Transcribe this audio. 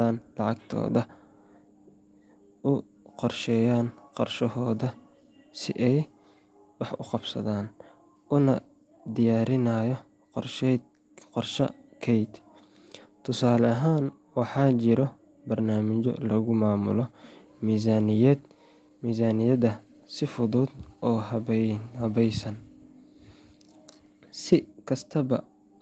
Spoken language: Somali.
lacagtooda, u qorsheeyaan kharashaadkooda, una diyaariyaan qorshe kayd. Tusaale ahaan, waxaa jira barnaamijyo lagu maamulo miisaaniyadda si fudud oo habaysan. Si kastaba